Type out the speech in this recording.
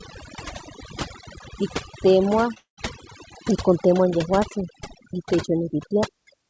yikintemua inyejuazhin yitechmititia